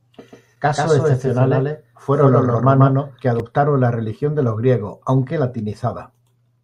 Casos excepcionales fueron los romanos que adoptaron la religión de los griegos, aunque latinizada.